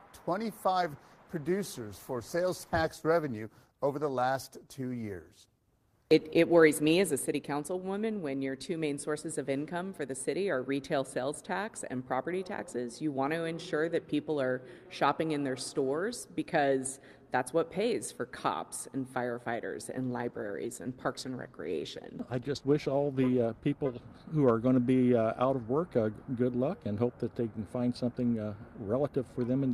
25 producers for sales tax revenue over the last two years. It, it, worries me as a city councilwoman when your two main sources of income for the city are retail sales tax and property taxes. You want to ensure that people are shopping in their stores because that's what pays for cops and firefighters and libraries and parks and recreation. I just wish all the uh, people who are going to be uh, out of work uh, good luck and hope that they can find something uh, relative for them in